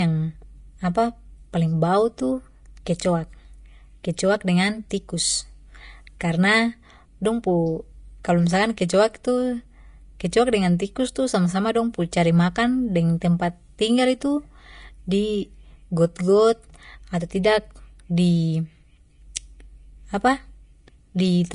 yang paling bau tu kecoak, kecoak dengan tikus. Karena dong pu, kalo misalkan kecoak tu, kecoak dengan tikus tu sama-sama dong pu cari makan deng tempat tinggal itu di got-got ato tidak di di